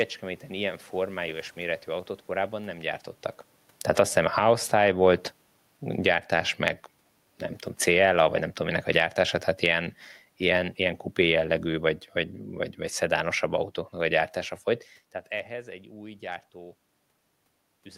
Kecskeméten ilyen formájú és méretű autót korábban nem gyártottak. Tehát azt hiszem House volt gyártás, meg nem tudom, CL-a, vagy nem tudom minek a gyártása, tehát ilyen, ilyen, ilyen kupé jellegű, vagy, vagy, vagy, vagy szedánosabb autóknak a gyártása folyt. Tehát ehhez egy új gyártó